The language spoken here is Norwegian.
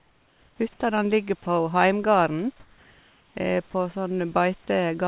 Hytta den ligger på heimgarden, på sånn beite